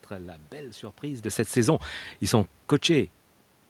être la belle surprise de cette saison Ils sont coachés,